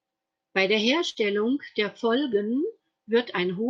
Bei der Herstellung der Folgen wird ein